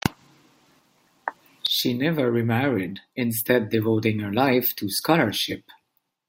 She never remarried, instead devoting her life to scholarship.